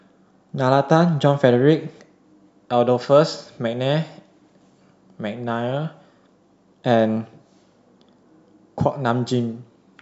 Nalla Tan John Frederick Adolphus McNair and Kuak Nam Jin